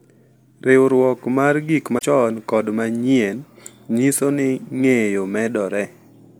Riwruok mar gik machon kod ma manyien nyiso ni ng’eyo medore .